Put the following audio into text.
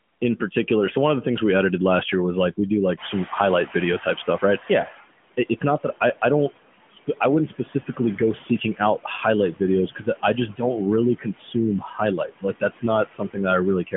in particular. So one of the things we edited last year was like we do like some highlight video type stuff, right? Yeah. It's not that I, I don't I wouldn't specifically go seeking out highlight videos because I just don't really consume highlights. Like that's not something that I really care